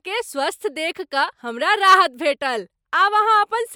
स्वस्थ देखि कऽ हमरा राहत भेटल आब अहाँ अपन